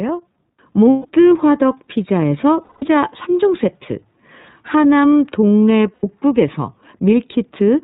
몽뜨 화덕 피자에서 피자 3종 세트, 하남 동네 복국에서 밀키트